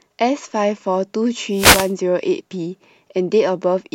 S five four two three one Zero eight P and Date of birth